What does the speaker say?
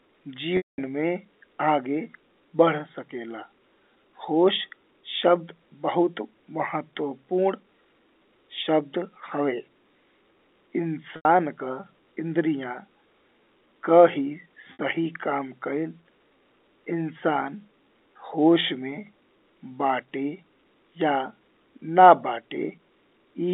जीवन में आगे बढ़ सकेला। होश शब्द बहुत महत्वपूर्ण शब्द हवे। इंसान का इंद्रियन का ही सही काम कईल इंसान होश में बा़टे या न बा़टे ई